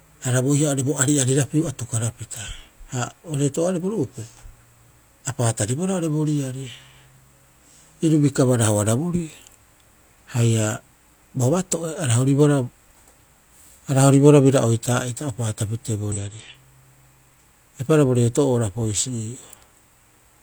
arabooiha bo ari'arirapiu atukarapita. Ha bo reeto'ooarei bo ruupe, a paataribohara oo'ore bo riari, iru bikaba raoarariborii haia bobato'e a rohoribohara arahoribohara biraa oitaa'ita o paatapitee bo riari, eipaareha bo reeto'oo Rapoisi ii'oo.